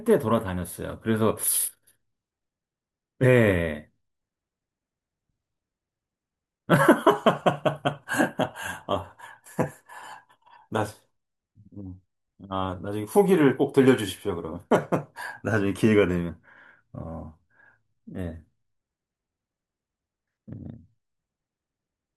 돌아다녔어요. 그래서, 예. 아, 나, 음. 아, 나중에 후기를 꼭 들려주십시오, 그러면. 나중에 기회가 되면. 어, 예.